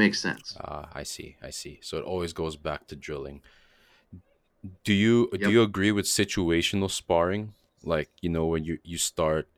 makes sense. uh, I see. I see. So it always goes back to drilling. Do you yep. do you agree with situational sparring? Like you know when you you start